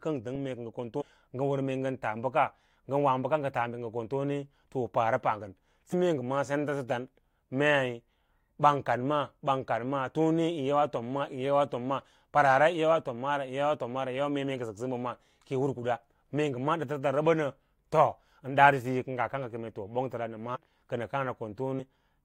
kəntəg kə ngə kon tone ngə wər mee ngən taa bəka, ngə na bəka ngə taa bəka ngə kon tone, to, pawara pa ngən mee ngə ma’ǎ senta sətan mei ban kan maa ban kan ma ěě tone ən yawa atom ma a tom maa paraara yi yawa a toni maara atom maare ataon maara ən yau mee mee sək bə ba man pə yo kurkuɗa mee ngə maa dətssətar rəbəd nə to ən daasosiyo kə ngaa kad ngə kem nə maãn kəmə kaã nə kon tone